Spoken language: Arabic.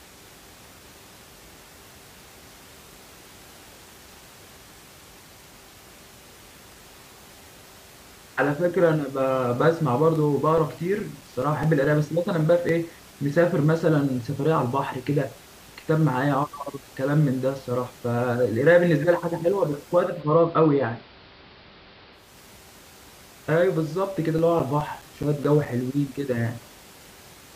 على فكرة أنا ب- بسمع برضه وبقرا كتير الصراحة بحب القراية بس مثلا بقى في إيه مسافر مثلا سفرية على البحر كده كتاب معايا أقرأ كلام من ده الصراحة فالقراية بالنسبة لي حاجة حلوة بس في وقت فراغ قوي يعني أيوه بالظبط كده اللي هو على البحر شوية جو حلوين كده يعني